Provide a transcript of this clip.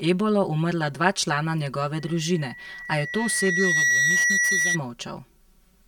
ebolo umrla dva člana njegove družine, a je to osebju v bolnišnici zamolčal.